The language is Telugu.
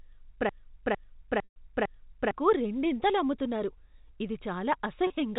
ప్రతి ధరకు రెండింతలకు అమ్ముతున్నారు. ఇది చాలా అసహ్యంగా